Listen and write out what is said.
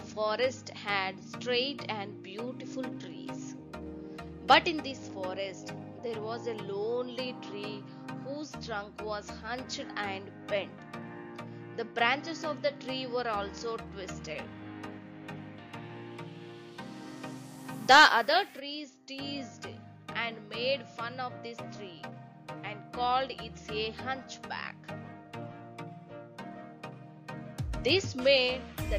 forest had straight and beautiful trees. But in this forest, there was a lonely tree whose trunk was hunched and bent. The branches of the tree were also twisted. The other trees teased and made fun of this tree and called it a hunchback. This made the